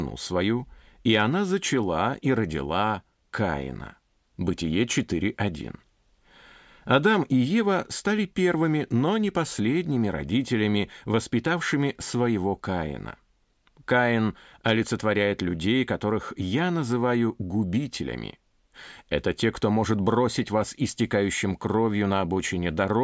свою, и она зачала и родила Каина. Бытие 4.1. Адам и Ева стали первыми, но не последними родителями, воспитавшими своего Каина. Каин олицетворяет людей, которых я называю губителями – это те, кто может бросить вас истекающим кровью на обочине дороги